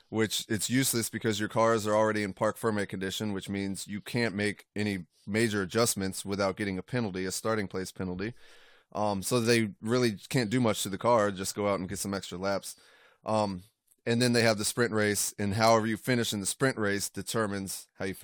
which it's useless because your cars are already in parc fermé condition, which means you can't make any major adjustments without getting a penalty, a starting place penalty. Um, so they really can't do much to the car, just go out and get some extra laps. Um, and then they have the sprint race, and however you finish in the sprint race determines how you